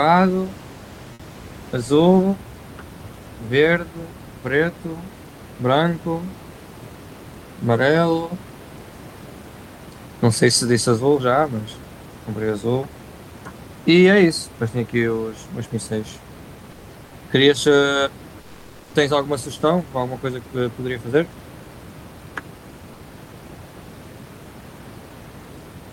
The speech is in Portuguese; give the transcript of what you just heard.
dourado, azul, verde, preto, branco, amarelo. Não sei se disse azul já, mas comprei azul. E é isso. Depois tenho aqui os meus pincéis. Querias, eh, tens alguma sugestão para alguma coisa que p- poderia fazer?